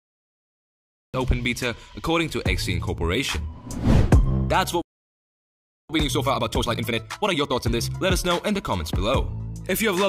open beta, according to Exian Corporation. That's what we knew so far about Torchlight Infinite. What are your thoughts on this? Let us know in the comments below. If you have loved